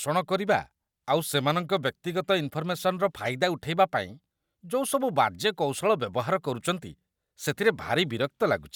ଶୋଷଣ କରିବା ଆଉ ସେମାନଙ୍କ ବ୍ୟକ୍ତିଗତ ଇନଫରମେସନ୍‌ର ଫାଇଦା ଉଠେଇବା ପାଇଁ ଯୋଉ ସବୁ ବାଜେ କୌଶଳ ବ୍ୟବହାର କରୁଚନ୍ତି, ସେଥିରେ ଭାରି ବିରକ୍ତ ଲାଗୁଚି ।